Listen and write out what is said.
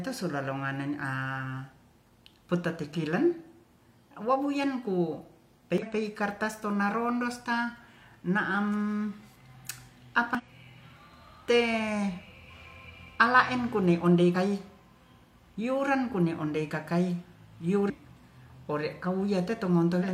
surlalonganne a' putatikilen wowuanku pei pei kartas tonarondosta na'am apa' ala'en kune ondaika kakaii yuran ondekakai yuran ore kawuyate tongontowi